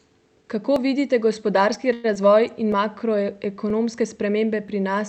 Kako vidite gospodarski razvoj in makroekonomske spremembe pri nas